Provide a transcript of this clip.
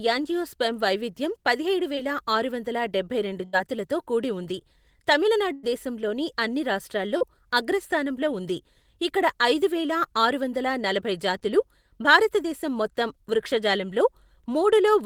angiosperm వైవిధ్యం పదిహేడు వేల ఆరు వందల డభై రెండు జాతులతో కూడి ఉంది, తమిళనాడు దేశంలోని అన్ని రాష్ట్రాల్లో అగ్రస్థానంలో ఉంది, ఇక్కడ ఐదువేల ఆరు వందల నలభై జాతులు భారతదేశం మొత్తం వృక్షజాలంలో మూడులో